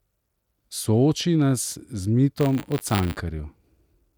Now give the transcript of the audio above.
Sooči nas z mitom o Cankarju.